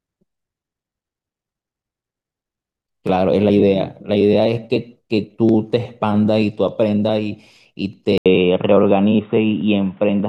claro, es la idea. La idea es que, que tú te expandas y tú aprendas y, y te reorganices y, y emprendas